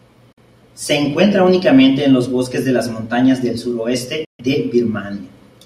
Se encuentra únicamente en los bosques de las montañas del suroeste de Birmania.